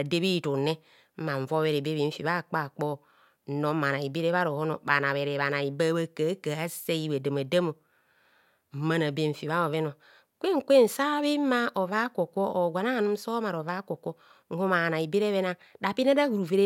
radere bhifum mman vobhere be bhinfi bhikpa kpo nro bhanai bere bha rohon bha na bhere bhanai ba bha kahskaha re sei bhadamadam humana be nfi bha bhoven kwen kwen sa bhin mar ova kwokwo or gwan anum so omar ova kwo kwo nhumo bhanaibere bhena rapia ahuru vere